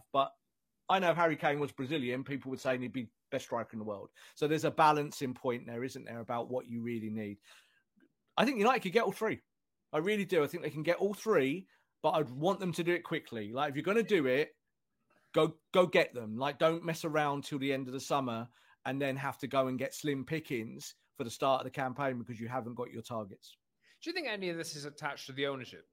but I know if Harry Kane was Brazilian, people would say he'd be best striker in the world. So there's a balancing point there, isn't there, about what you really need. I think United could get all three. I really do. I think they can get all three, but I'd want them to do it quickly. Like if you're going to do it, go go get them. Like don't mess around till the end of the summer and then have to go and get slim pickings for the start of the campaign because you haven't got your targets. Do you think any of this is attached to the ownership